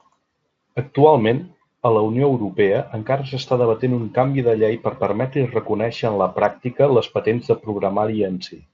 Actualment, a la Unió Europea encara s'està debatent un canvi de llei per permetre i reconèixer en la pràctica les patents de programari en si.